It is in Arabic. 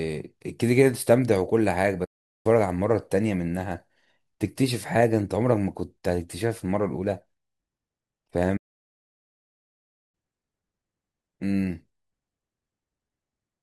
كده كده تستمتع وكل حاجة بس تتفرج على المرة التانية منها تكتشف حاجة انت عمرك ما كنت هتكتشفها في المرة الاولى فاهم مم.